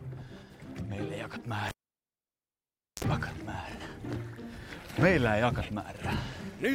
Meillä jakat määrää. jakat määrää. Meillä ei jakat määrää.